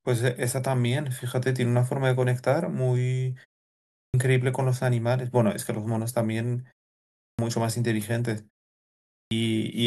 Pues e- esa también, fíjate, tiene una forma de conectar muy, increíble con los animales. Bueno, es que los monos también mucho más inteligentes. Y, y